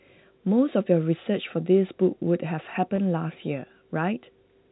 most of your research for this book would have happened last year right